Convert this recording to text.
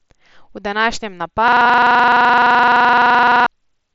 V današnjem napadu